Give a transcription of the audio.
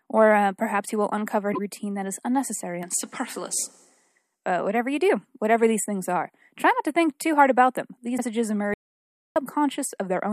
or uh, perhaps you will uncover routine that is unnecessary and superfluous. Uh, whatever you do, whatever these things are, try not to think too hard about them. These messages emerge subconscious of their own